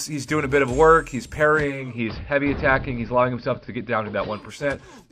he's doing a bit of work. He's parrying. He's heavy attacking. He's allowing himself to get down to that one percent.